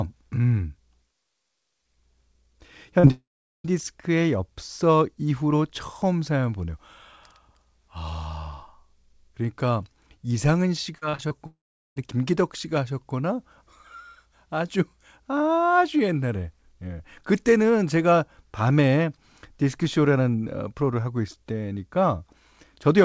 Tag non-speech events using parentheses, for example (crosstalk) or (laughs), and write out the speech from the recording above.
음, 현디 디스크의 엽서 이후로 처음 사연 보내요. 아 그러니까 이상은 씨가 하셨거나 김기덕 씨가 하셨거나 (laughs) 아주 아주 옛날에 예. 그때는 제가 밤에 디스크 쇼라는 어, 프로를 하고 있을 때니까 저도